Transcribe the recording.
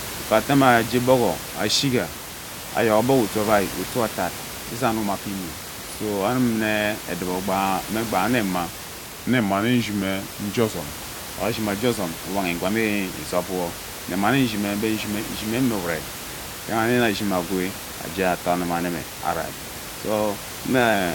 before atame ugi gbogo ashiga ayogo gbogo utu ovai uto otad izangme ge imie so anum mune mme nshime ngee ozom because ashime agee ozom uwang igwari izop wo nne mmanghe ushime bami ushine mune urei aghaha yene ashime agwe agee ato ashime agwe agee ato ghemenene ame erei so mme